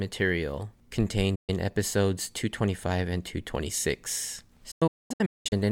material contained in episodes 225 and 226. So, as I mentioned in